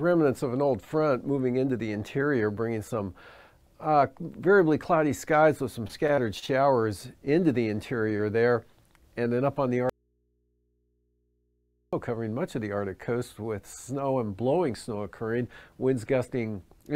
remnants of an old front moving into the interior, bringing some uh, variably cloudy skies with some scattered showers into the interior there. And then up on the Arctic covering much of the Arctic coast with snow and blowing snow occurring, winds gusting